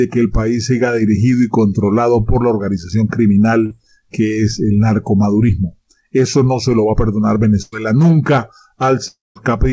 de que el país siga dirigido y controlado por la organización criminal que es el narcomadurismo. Eso no se lo va a perdonar Venezuela nunca. Al señor Capriles